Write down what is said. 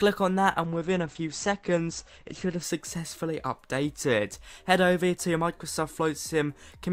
Click on that and within a few seconds it should have successfully updated. Head over to your Microsoft Flight Sim